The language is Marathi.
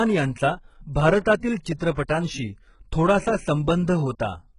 यांचा भारतातील चित्रपटांशी थोडासा संबंध होता.